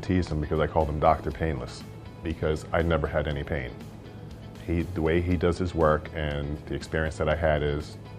tease him because I called him Dr. Painless because I never had any pain. He, the way he does his work and the experience that I had is,